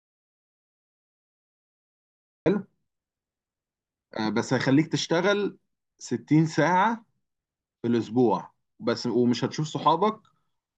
حلو آه بس هيخليك تشتغل 60 ساعة في الأسبوع بس ومش هتشوف صحابك